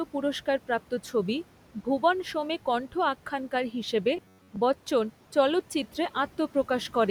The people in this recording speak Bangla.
পুরস্কারপ্রাপ্ত ছবি 'ভুবন সোম' এ কণ্ঠ আখ্যানকার হিসেবে, বচ্চন, চলচ্চিত্রে আত্মপ্রকাশ করেন।